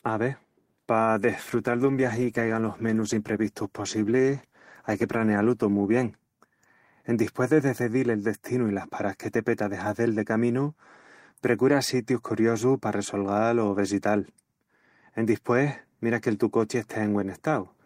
Ave... pa desfrutal dun viagi i qu'aigan los menus imprevistus possiblis, ai que praneá-lu tó mu bien. Endispués de decedil el destinu i las parás que te peta de hazel de caminu, precura sitius curiosus pa resolgal o vesital. Endispués, mira qu'el tu cochi estea en güen estau: